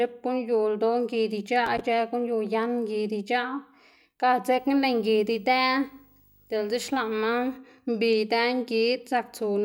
trip guꞌn yu ldoꞌ ngid ic̲h̲aꞌ ic̲h̲ë guꞌn yu yan ngid ic̲h̲aꞌ. Ga dzekna lëꞌ ngid idëꞌ diꞌltse xlaꞌnma mbi idëꞌ ngid zak tsu